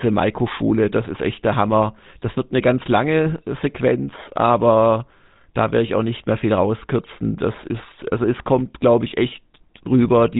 Maiko-Schule. Das ist echt der Hammer. Das wird eine ganz lange Sequenz, aber da werde ich auch nicht mehr viel rauskürzen. Das ist, also es kommt, glaube ich, echt rüber, die